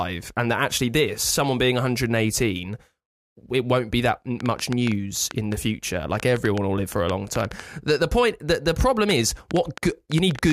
alive, and that actually this, someone being 118, it won't be that much news in the future. Like everyone will live for a long time. The, the point, the, the problem is, what go- you need good